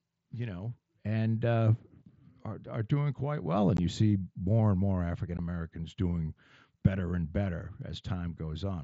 you know, and uh, are are doing quite well. And you see more and more African Americans doing better and better as time goes on.